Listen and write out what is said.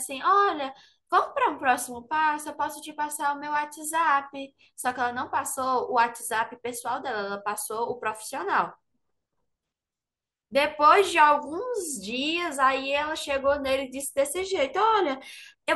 assim: Olha, vamos para um próximo passo, eu posso te passar o meu WhatsApp. Só que ela não passou o WhatsApp pessoal dela, ela passou o profissional. Depois de alguns dias, aí ela chegou nele e disse desse jeito: Olha, eu